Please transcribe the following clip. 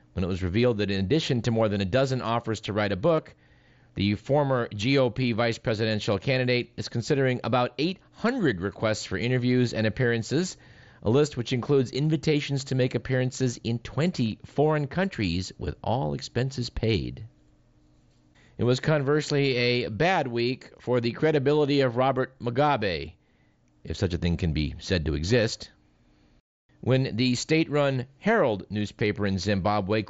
when it was revealed that in addition to more than a dozen offers to write a book, the former GOP vice presidential candidate is considering about 800 requests for interviews and appearances, a list which includes invitations to make appearances in 20 foreign countries with all expenses paid. It was conversely a bad week for the credibility of Robert Mugabe if such a thing can be said to exist, when the state run Herald newspaper in Zimbabwe